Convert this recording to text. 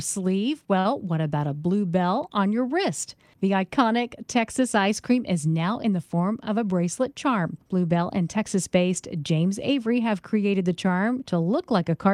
sleeve. Well, what about a bluebell on your wrist? The iconic Texas ice cream is now in the form of a bracelet charm. Bluebell and Texas based James Avery have created the charm to look like a carton